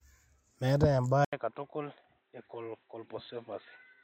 meetai embaare katukul e colpocephaly.